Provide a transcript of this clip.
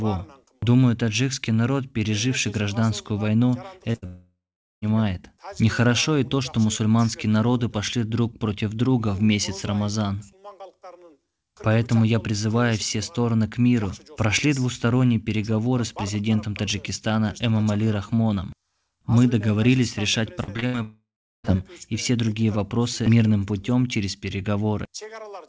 всего. Думаю, таджикский народ, переживший гражданскую войну, это понимает. Нехорошо и то, что мусульманские народы пошли друг против друга в месяц Рамазан. Поэтому я призываю все стороны к миру. Прошли двусторонние переговоры с президентом Таджикистана Эмамали Рахмоном. Мы договорились решать проблемы границам и все другие вопросы мирным путем через переговоры.